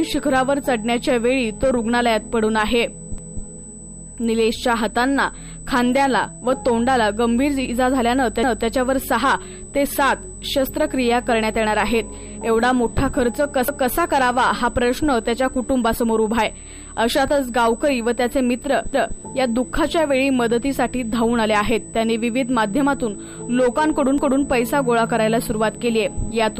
शिखरावर चढण्याच्या वेळी तो रुग्णालयात पडून आहे निलेशच्या हातांना खांद्याला व तोंडाला गंभीर इजा झाल्यानं त्याच्यावर सहा ते सात शस्त्रक्रिया करण्यात येणार आहेत एवढा मोठा खर्च कसा करावा हा प्रश्न त्याच्या कुटुंबासमोर उभा आहे अशातच गावकरी व त्याचे मित्र या दुःखाच्या वेळी मदतीसाठी धावून आले आहेत त्यांनी विविध माध्यमातून लोकांकडून पैसा गोळा करायला सुरुवात केली आहे यातून